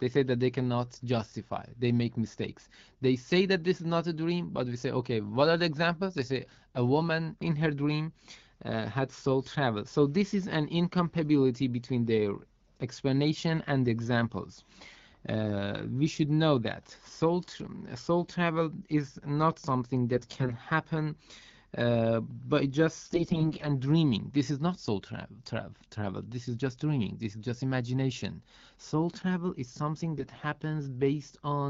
they say that they cannot justify. They make mistakes. They say that this is not a dream, but we say, okay, what are the examples? They say a woman in her dream uh, had soul travel. So this is an incompatibility between their explanation and the examples. Uh, we should know that soul tra- soul travel is not something that can happen uh, by just sitting and dreaming. This is not soul tra- tra- travel. This is just dreaming. This is just imagination. Soul travel is something that happens based on